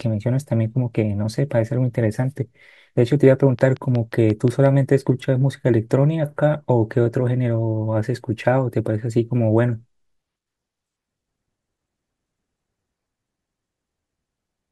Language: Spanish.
que mencionas también como que, no sé, parece algo interesante. De hecho, te iba a preguntar como que tú solamente escuchas música electrónica o qué otro género has escuchado, te parece así como bueno.